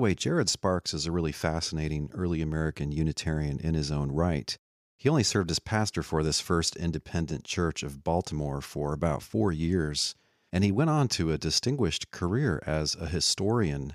way, Jared Sparks is a really fascinating early American Unitarian in his own right. He only served as pastor for this first independent church of Baltimore for about four years, and he went on to a distinguished career as a historian,